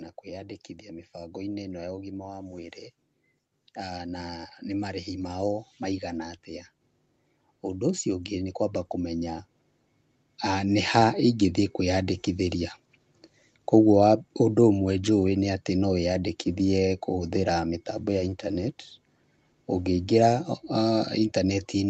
kwĩyandĩkithia mĩbango-inĩ ĩno ya ũgima wa mwĩrĩ, na nĩ marĩhi mao maigana atĩa. Ũndũ ũcio ũngĩ nĩ kwamba kũmenya nĩ ha ingĩthiĩ kwĩyandĩkithĩria. Kuoguo wa undũ ũmwe njũĩ nĩ atĩ no wĩyandĩkithie kũhũthĩra mĩtambo ya internet, ũgĩingĩra intaneti-inĩ